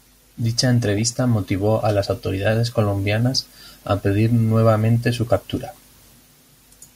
Dicha entrevista motivó a las autoridades colombianas a pedir nuevamente su captura.